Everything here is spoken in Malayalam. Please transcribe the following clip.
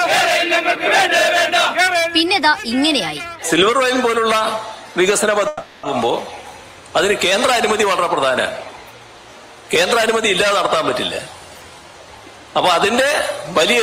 പിന്നെതാ ഇങ്ങനെയായി സിൽവർ റെയിൽ പോലുള്ള വികസന പദ്ധതികളാകുമ്പോൾ അതിന് കേന്ദ്ര അനുമതി വളരെ പ്രധാനമാണ് കേന്ദ്ര അനുമതി ഇല്ലാതെ നടത്താൻ പറ്റില്ല അപ്പോൾ അതിൻ്റെ വലിയ